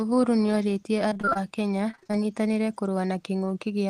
Uhuru nĩ orĩtie andũ a Kenya manyitanĩre kũrũa na kĩng'ũki gĩa